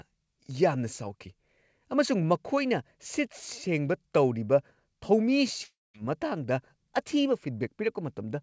ꯌꯥꯝꯅ ꯁꯥꯎꯈꯤ ꯑꯃꯁꯨꯡ ꯃꯈꯣꯏꯅ ꯁꯤꯠ-ꯁꯦꯡꯕ ꯇꯧꯔꯤꯕ ꯊꯧꯃꯤꯁꯤꯡꯒꯤ ꯃꯇꯥꯡꯗ ꯑꯊꯤꯕ ꯐꯤꯗꯕꯦꯛ ꯄꯤꯔꯛꯄ ꯃꯇꯝꯗ